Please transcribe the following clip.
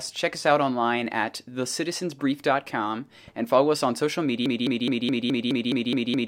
check us out online at thecitizensbrief.com and follow us on social media